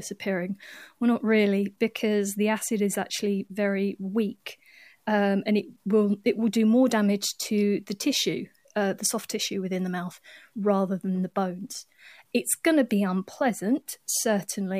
disappearing. Well, not really, because the acid is actually very weak, um, and it will it will do more damage to the tissue, uh, the soft tissue within the mouth, rather than the bones. It's going to be unpleasant, certainly,